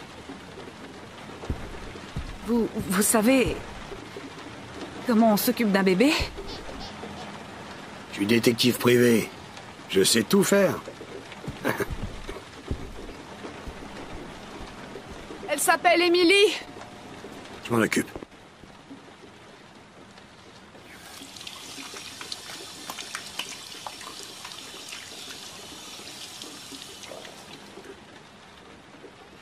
Vous... vous savez... comment on s'occupe d'un bébé Je suis détective privé. Je sais tout faire. Elle s'appelle Émilie. Je m'en occupe.